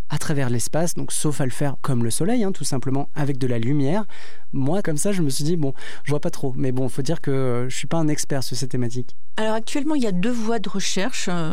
à travers l'espace, donc sauf à le faire comme le soleil, hein, tout simplement avec de la lumière Moi, comme ça, je me suis dit, bon, je vois pas trop, mais bon, faut dire que euh, je suis pas un expert sur ces thématiques. Alors actuellement, il y a deux voies de recherche, euh,